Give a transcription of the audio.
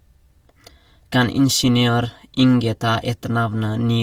- Kan ingeniør Inge ta etternavnet